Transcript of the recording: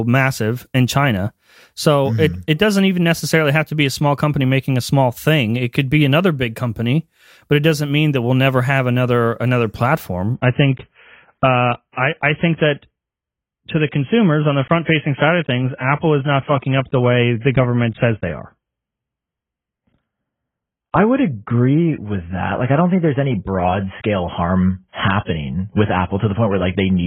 massive in China. So mm-hmm. it, it doesn't even necessarily have to be a small company making a small thing. It could be another big company, but it doesn't mean that we'll never have another another platform. I think uh, I, I think that to the consumers on the front facing side of things, Apple is not fucking up the way the government says they are. I would agree with that. Like, I don't think there's any broad scale harm happening with Apple to the point where like they need